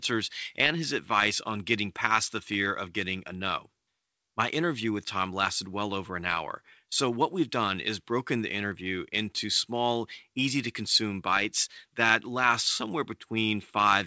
answers and his advice on getting past the fear of getting a no. My interview with Tom lasted well over an hour. So, what we've done is broken the interview into small, easy to consume bites that last somewhere between five